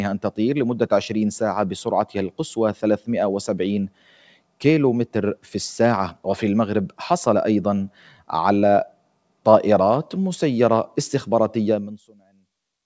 أن تطير لمدة 20 ساعة بسرعتها القصوى 370 كيلو متر في الساعة وفي المغرب حصل أيضا على طائرات مسيرة استخباراتية من صنع